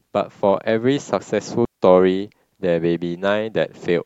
but for every successful story there may be nine that failed